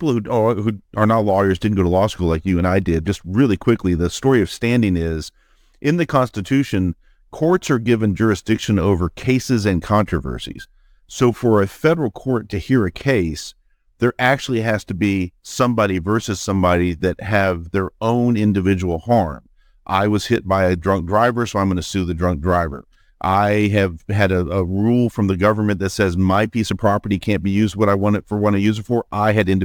who are, who are not lawyers, didn't go to law school like you and I did, just really quickly, the story of standing is in the Constitution courts are given jurisdiction over cases and controversies. So for a federal court to hear a case, there actually has to be somebody versus somebody that have their own individual harm. I was hit by a drunk driver, so I'm going to sue the drunk driver. I have had a, a, rule from the government that says my piece of property can't be used what I want it for, what I use it for. I had